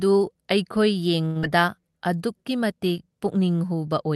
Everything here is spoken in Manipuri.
ꯑꯩꯈꯣꯏ ꯌꯦꯡꯕꯗ ꯑꯗꯨꯛꯀꯤ ꯃꯇꯤꯛ ꯄꯨꯛꯅꯤꯡ ꯍꯨꯕ